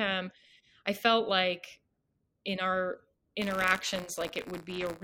tem, I felt like in our interactions like it would be a